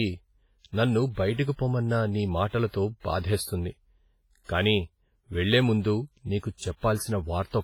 నన్ను బయటకు పొమ్మన్న నీ మాటలతో బాధేస్తుంది, కానీ వెళ్ళే ముందు నీకు చెప్పాల్సిన వార్తొకటి